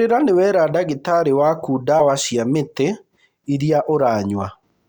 nĩ wera ndagĩtarĩ waku ndawa cia mĩtĩ iria ũranyua.